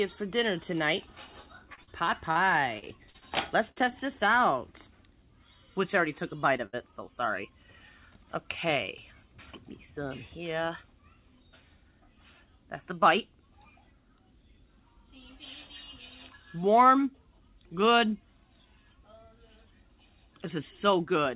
is for dinner tonight. Pot pie. Let's test this out. Which I already took a bite of it, so sorry. Okay. Give me some here. That's the bite. Warm. Good. This is so good.